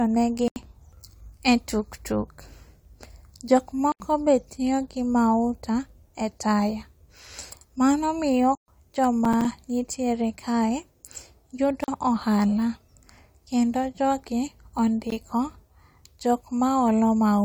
iketonegi etuktuk. jok moko be tiyogi mauta e taya. Mano miyo joma nitiere kaye yudo ohala. Kendo jogi ondiko jok maolo